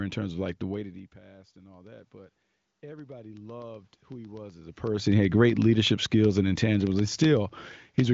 in terms of like the way that he passed and all that but everybody loved who he was as a person he had great leadership skills and intangibles and still he's